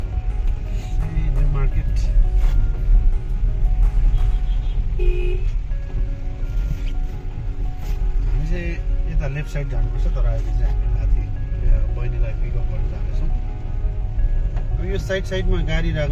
new market हामी चाहिँ यता लेफ्ट साइड जानुपर्छ तर अहिले चाहिँ हामी माथि बहिनीलाई पिकअप गर्नु जाँदैछौँ अब यो साइड साइडमा गाडी राख्नुले